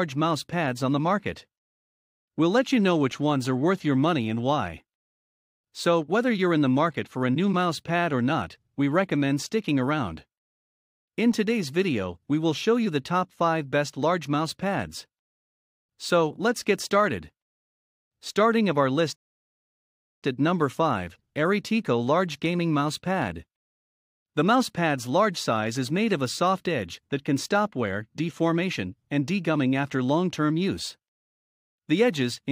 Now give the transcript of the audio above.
mouse pads on the market. We'll let you know which ones are worth your money and why. So, whether you're in the market for a new mouse pad or not, we recommend sticking around. In today's video, we will show you the top 5 best large mouse pads. So, let's get started. Starting of our list at number 5, AREYTECO Large Gaming Mouse Pad. The mouse pad's large size is made of a soft edge that can stop wear, deformation, and degumming after long-term use. The edges,